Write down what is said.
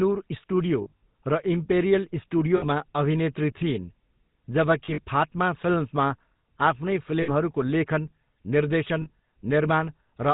studio र Imperial स्टुडियोमा अभिनेत्री थिइन्, जबकि फात्मा फिल्म्समा आफ्नै फिल्महरूको लेखन, निर्देशन, निर्माण र